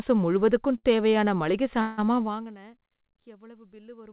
மாசம் முழுவதுக்கும் தேவையான மளிக சாமான் வாங்குன எவ்வளவு பில்லு